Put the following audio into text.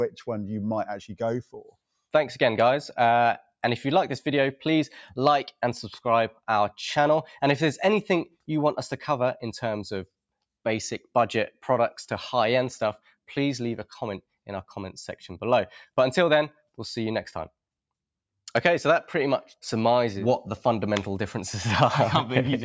which one you might actually go for. Thanks again, guys. Uh, and if you like this video, please like and subscribe our channel. And if there's anything you want us to cover in terms of basic budget products to high-end stuff, please leave a comment in our comments section below. But until then, we'll see you next time. Okay, so that pretty much surmises what the fundamental differences are. I can't believe you